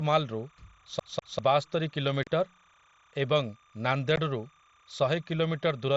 ୟବତ୍ମାଲ୍‌ରୁ ଶହେବାସ୍ତରି କିଲୋମିଟର୍ ଏବଂ ନାନ୍ଦେଡ଼ରୁ ଶହେ କିଲୋମିଟର୍